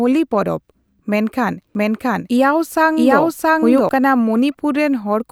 ᱦᱳᱞᱤ ᱯᱚᱨᱚᱵᱽ ᱢᱮᱱᱠᱷᱟᱱ ᱤᱭᱟᱣᱥᱟᱝ ᱫᱚ ᱦᱳᱭᱳᱜ ᱠᱟᱱᱟ ᱢᱚᱱᱤᱯᱩᱨ ᱨᱮᱱ ᱦᱚᱲ